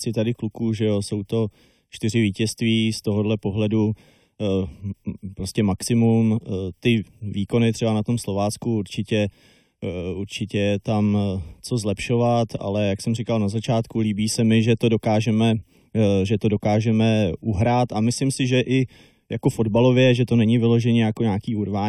tady kluků, že jo, jsou to čtyři vítězství z tohohle pohledu, eh, prostě maximum. Eh, ty výkony třeba na tom Slovácku určitě eh, určitě tam co zlepšovat, ale jak jsem říkal na začátku, líbí se mi, že to dokážeme Eh, že to dokážeme uhrát a myslím si, že i jako fotbalově, že to není vyloženě jako nějaký urvání